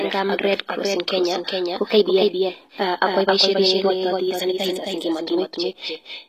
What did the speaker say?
ab amref ak red cross eng kenya ko KBL akwaii paishet nee ikaitati sanitaizers eng ematunuek